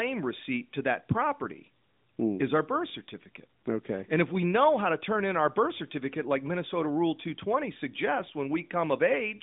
receipt to that property mm. is our birth certificate. Okay. And if we know how to turn in our birth certificate, like Minnesota Rule 220 suggests, when we come of age